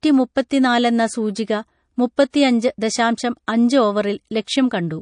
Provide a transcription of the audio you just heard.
മുപ്പത്തിനാലെന്ന സൂചിക മുപ്പത്തിയഞ്ച് ദശാംശം അഞ്ച് ഓവറിൽ ലക്ഷ്യം കണ്ടു